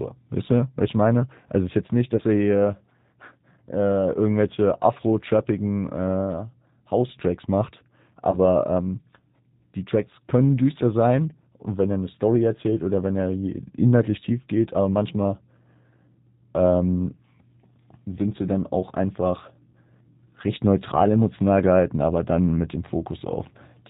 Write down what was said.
Wisst ihr, was ich meine? Also es ist jetzt nicht, dass er hier äh, irgendwelche afro-trappigen äh, House-Tracks macht, aber ähm, die Tracks können düster sein, wenn er eine Story erzählt oder wenn er inhaltlich tief geht, aber manchmal ähm, sind sie dann auch einfach recht neutral emotional gehalten, aber dann mit dem Fokus auf